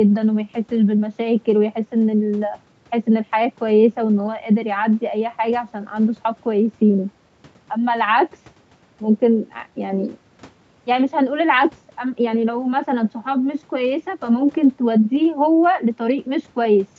جدا وما يحسش بالمشاكل ويحس ان ال... يحس ان الحياة كويسة وان هو قادر يعدي اي حاجة عشان عنده صحاب كويسين اما العكس ممكن ع- يعني يعني مش هنقول العكس أم- يعني لو مثلا صحاب مش كويسة فممكن توديه هو لطريق مش كويس